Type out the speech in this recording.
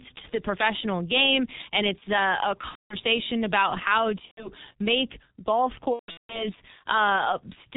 the professional game and it's uh, a conversation about how to make golf courses uh,